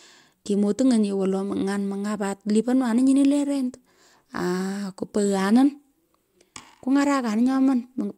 kimotiny’enye wolo mong'an pat, liponypanin nyini, le rent, aku poanin, kuny’orakinin nyoman